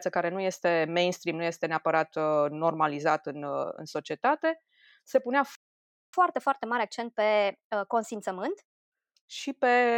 care nu este mainstream, nu este neapărat normalizat în, în societate, se punea foarte, foarte mare accent pe uh, consimțământ și pe